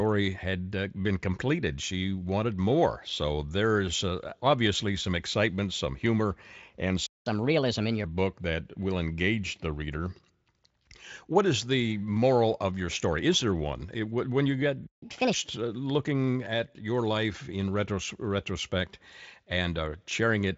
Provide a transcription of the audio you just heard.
story had uh, been completed. She wanted more. So there is uh, obviously some excitement, some humor, and some realism in your book that will engage the reader. What is the moral of your story? Is there one? It, when you get finished uh, looking at your life in retros- retrospect and uh, sharing it